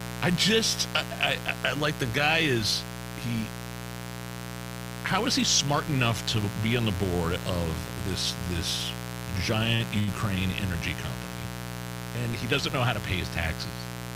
I just, I, I, I like the guy is he. How is he smart enough to be on the board of this this giant Ukraine energy company, and he doesn't know how to pay his taxes?